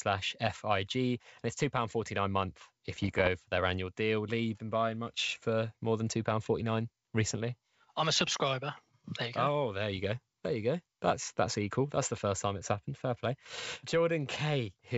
slash FIG. And it's £2.49 a month if you go for their annual deal. Lee, you've been buying much for more than £2.49 recently? I'm a subscriber. There you go. Oh, there you go. There you go. That's that's equal. That's the first time it's happened. Fair play. Jordan Kay, who